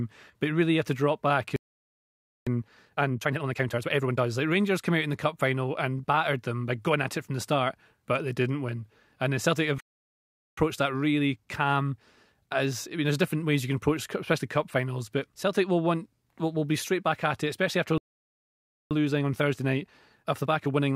but really you have to drop back and and try and hit them on the counter. It's what everyone does. Like Rangers came out in the cup final and battered them by going at it from the start, but they didn't win. And the Celtic approached that really calm. As I mean, there's different ways you can approach, especially cup finals, but Celtic will want will, will be straight back at it, especially after losing on Thursday night. Off the back of winning